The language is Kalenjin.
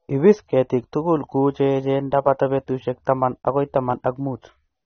Ipis ketik guk che echen ndapata petushek taman agoi taman ak mut